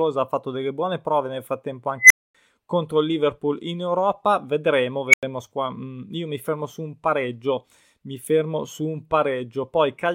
Tolosa ha fatto delle buone prove nel frattempo anche contro il Liverpool in Europa. Vedremo, vedremo. Squa- mm, io mi fermo su un pareggio. Mi fermo su un pareggio. Poi Cagliari